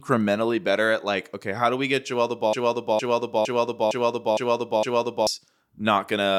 incrementally better at like, okay, how do we get Joel the ball? not gonna